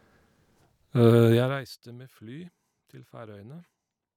Jeg reiste med fly til Færøyene